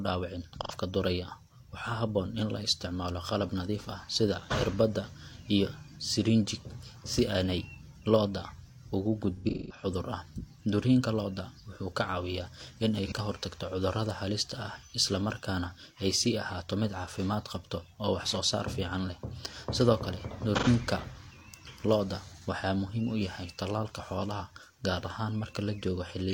dhaawicin qofka duraya. Waxaa habboon in la isticmaalo qalab nadiif ah sida irbadda iyo sirinjiig si aanay lo’da ugu gudbin wax cudur ah. Duriinka lo’da wuxuu ka caawiyaa in ay ka hortagto cudurrada halista ah islamarkaana ay sii ahaato mid caafimaad qabta oo wax soo saar fiican leh. Sidoo kale duritaanka lo’da wuxuu muhiim u yahay tallaalka xoolaha gaar ahaan marka la joogo xilliyada